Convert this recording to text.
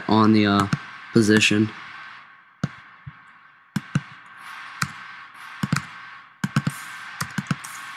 on the uh, position.